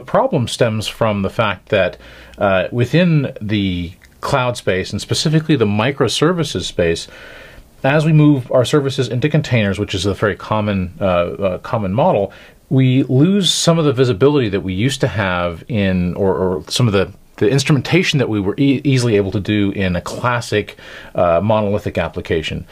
problem stems from the fact that uh, within the cloud space, and specifically the microservices space, as we move our services into containers, which is a very common uh, uh, common model, we lose some of the visibility that we used to have in, or, or some of the the instrumentation that we were e easily able to do in a classic uh, monolithic application.